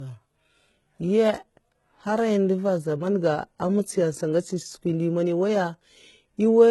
Toh nyè nhara ndèva zaman ga'ah mutsiya sa ngets ya sa skwi ndè man èwai sa ai